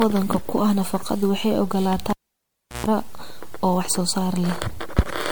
hodanka ku ah nafaqadu waxay ogolaataa waara oo wax soo saar leh.